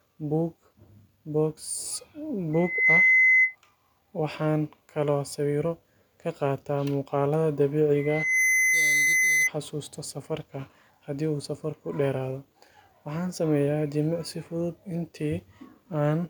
buug e-book ah. Waxaan kaloo sawiro ka qaataa muuqaalada dabiiciga ah si aan dib ugu xasuusto safarka. Haddii uu safarku dheeraado, waxaan sameeyaa jimicsi fudud intii aan